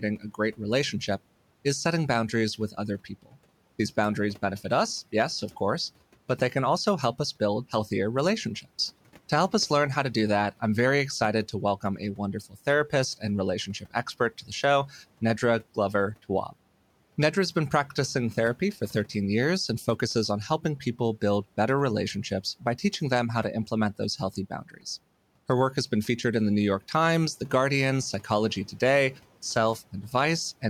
a great relationship is setting boundaries with other people. These boundaries benefit us, yes, of course, but they can also help us build healthier relationships. To help us learn how to do that, I'm very excited to welcome a wonderful therapist and relationship expert to the show, Nedra Glover Tawwab. Nedra's been practicing therapy for 13 years and focuses on helping people build better relationships by teaching them how to implement those healthy boundaries. Her work has been featured in the New York Times, The Guardian, Psychology Today, Self, and Vice, and